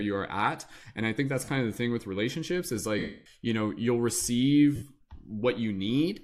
you are at, and I think that's kind of the thing with relationships is like you know you'll receive what you need